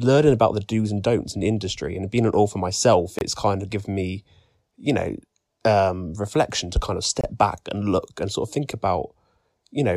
learning about the do's and don'ts in the industry. And being an author myself, it's kind of given me, you know, um, reflection to kind of step back and look and sort of think about, you know,